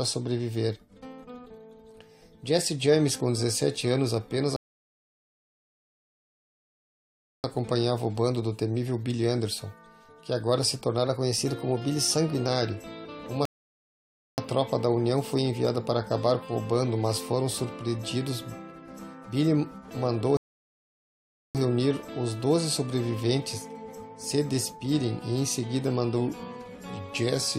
sobreviver. Jesse James, com 17 anos, apenas acompanhava o bando do temível Billy Anderson, que agora se tornara conhecido como Billy Sanguinário. Uma tropa da União foi enviada para acabar com o bando, mas foram surpreendidos. Billy mandou reunir os 12 sobreviventes, se despirem e em seguida mandou Jesse